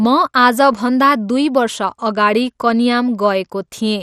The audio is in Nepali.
म आजभन्दा दुई वर्ष अगाडि कन्याम गएको थिएँ।